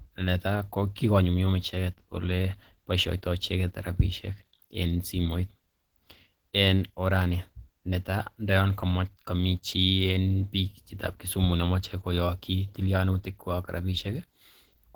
netai ko kigonyumnyum icheket ole boisiotoi icheget rabishek en simoit, en orani; netai: ndo yon komi chi en Kisumu nemoche koyoki tilyanutik kwak